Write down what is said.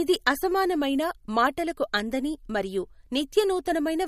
ఇది అసమానమైన, మాటలకు అందని మరియు నిత్య నూతనమైన